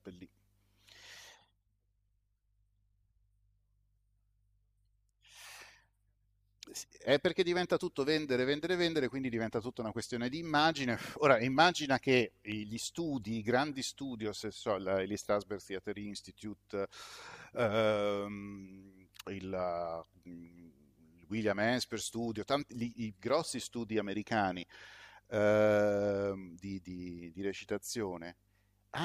lì. È perché diventa tutto vendere, vendere, vendere, quindi diventa tutta una questione di immagine. Ora, immagina che gli studi, i grandi studios, eh, so, la- gli Strasberg Theatre Institute, ehm, il, il William Esper Studio, tanti- gli- i grossi studi americani ehm, di, di- di recitazione,